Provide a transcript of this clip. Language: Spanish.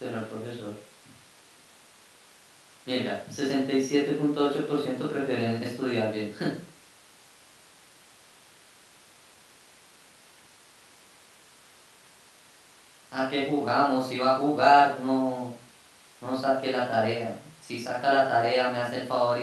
no el profesor. Mira, sesenta y siete punto ocho por ciento prefieren estudiar bien. ¿A qué jugamos? Si va a jugar, no, no saque la tarea. Si saca la tarea, me hace el favor